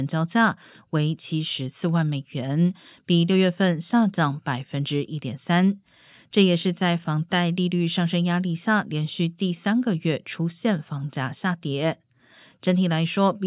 交价为七十四万美元，比六月份下降百分之一点三。这也是在房贷利率上升压力下，连续第三个月出现房价下跌。整体来说，比